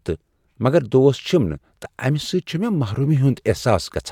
رٲبطہٕ مگر دوست چھِم نہٕ تہٕ امہ سۭتۍ چُھ مےٚ محرومی ہُند احساس گژھان